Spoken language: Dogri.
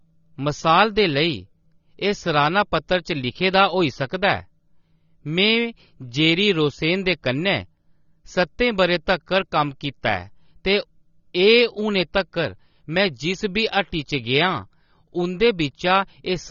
मसाल दे लेई, इक सराह्‌ना पत्र च लिखे दा होई सकदा ऐ:" में जेरी रोसेन दे कन्नै सतें बʼरें तक्कर कम्म कीता ऐ ते एह्‌‌ हूनै तक्कर में जिस बी हट्टी च गेआं, उं'दे बिच्चा एह्‌‌